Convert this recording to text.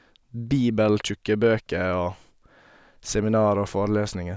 bibeltjukke bøker og seminar og forelesninger.